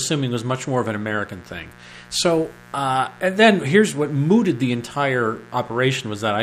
assuming, was much more of an American thing. So, uh, and then here's what mooted the entire operation was that I